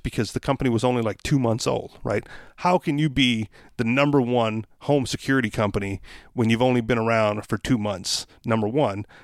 because the company was only like two months old, right? How can you be the number one home security company when you've only been around for two months? Number one,